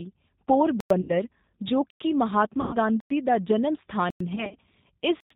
ਪੋਰਬੰਦਰ, ਜੋ ਕਿ ਮਹਾਤਮਾ ਗਾਂਧੀ ਦਾ ਜਨਮ ਸਥਾਨ ਹੈ, ਇਸ